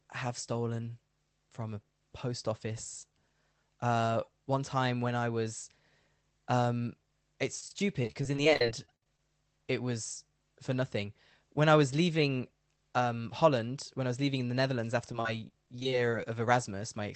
have stolen from a post office uh, one time when I was. Um, it's stupid because in the end, it was for nothing. When I was leaving um, Holland, when I was leaving the Netherlands after my year of Erasmus, my